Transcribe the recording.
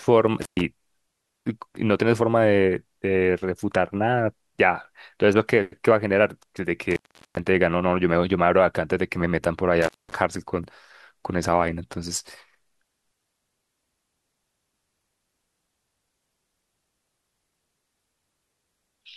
forma, y no tienes forma de, de refutar nada, ya. Entonces, lo que, que va a generar desde que gente diga, no, no, yo me, yo me abro de acá antes de que me metan por allá cárcel con, con esa vaina. Entonces,